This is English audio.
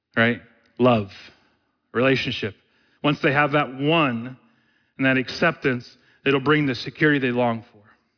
right? Love, relationship. Once they have that one and that acceptance, it'll bring the security they long for.